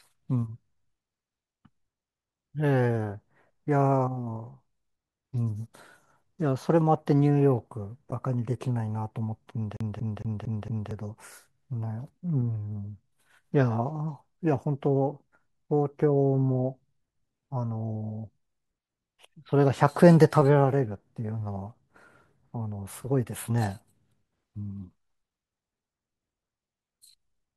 うん。ええ。いやー、うん。いや、それもあってニューヨーク、バカにできないなと思ってるんでけど、ね。うん。いやー、いや、本当、東京も、あのーそれが100円で食べられるっていうのは、あの、すごいですね。うん。